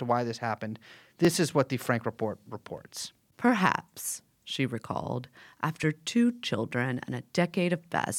to why this happened, this is what the Frank report reports. Perhaps she recalled, after two children and a decade of Basit,